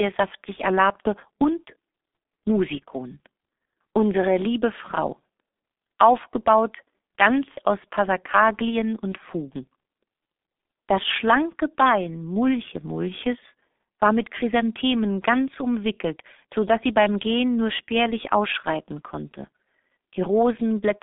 Himbeersaft sich erlabte, und Musikon, unsere liebe Frau, aufgebaut ganz aus Passakaglien und Fugen. Das schlanke Bein Mulche Mulches war mit Chrysanthemen ganz umwickelt, so daß sie beim Gehen nur spärlich ausschreiten konnte. Die rosenblätterne